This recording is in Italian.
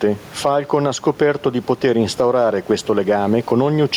Falcon ha scoperto di poter instaurare questo legame con ogni